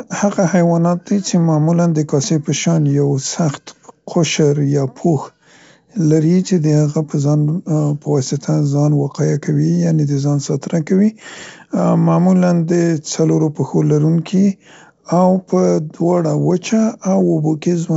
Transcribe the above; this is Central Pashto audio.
هغه حیوانات دي څې معمولاً د کاسې په شان یو سخت قوشر یا پوښ لري څې د هغه په ځان په واسطه ځان وقایه کوي یعنې د ځان ساتنه کوي. معمولاً د څلورو پښو لرونکي او په دواړه، وچه او اوبو کې ژوند